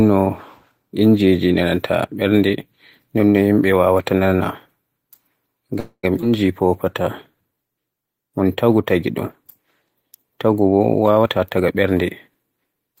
nonno injiji nanata ɓernde non no yimɓe wawaata nana. Ngam inji fofaata. Un taagu taggi ɗum. Taagu bo wawaata yaga ɓernde.